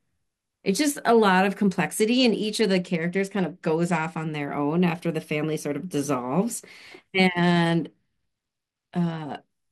it's just a lot of complexity. And each of the characters kind of goes off on their own after the family sort of dissolves. And uh,